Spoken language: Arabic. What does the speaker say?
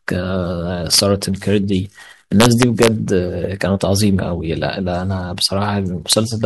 آه، سارة كيردي الناس دي بجد آه، كانت عظيمة أوي لا, لا أنا بصراحة المسلسل ده